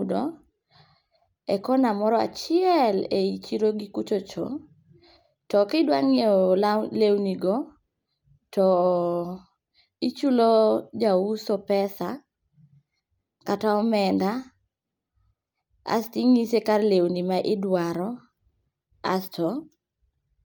yudo e kona moro achiel ei chiro gi kuchocho to kidwa nyiew law, lewni go to ichulo jauso pesa kata omenda asto inyise kar lewni ma idwaro asto